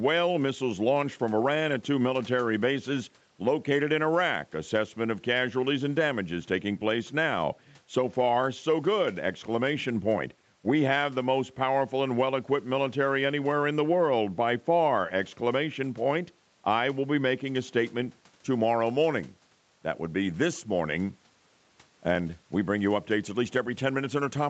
well. Missiles launched from Iran at two military bases located in Iraq. Assessment of casualties and damages taking place now. So far, so good! Exclamation point. We have the most powerful and well-equipped military anywhere in the world by far. Exclamation point. I will be making a statement tomorrow morning. That would be this morning and we bring you updates at least every 10 minutes on our top